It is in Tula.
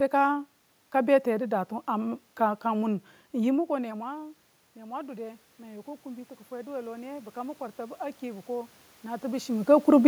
ka ka mum mu yidu ko ne mwan dude nang yoko kunbiti ki fwedu we loniye bekamu kwartabu a ke bu ko natibu che mu ka kur